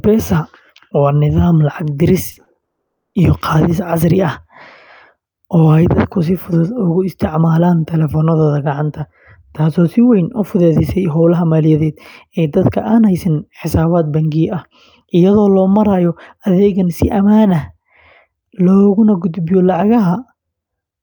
M-Pesa waa nidaam lacag diris iyo qaadis casri ah oo ay dadku si fudud ugu isticmaalaan taleefannadooda gacanta, taasoo si weyn u fududeysay howlaha maaliyadeed ee dadka aan haysan xisaabaad bangiyo ah, iyadoo loo marayo adeeggan si amaan ah loogu gudbiyo